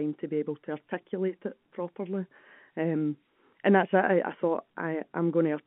time to be able to articulate it properly. Um, and that's it. I, I thought I, I'm going to